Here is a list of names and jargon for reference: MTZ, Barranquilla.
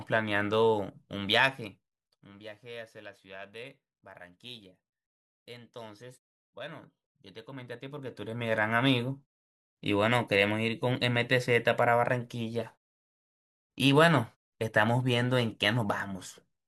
planeando un viaje, un viaje hacia la ciudad de Barranquilla. Entonces, bueno, yo te comenté a ti porque tú eres mi gran amigo y bueno, queremos ir con MTZ para Barranquilla. Y bueno, estamos viendo en qué nos vamos.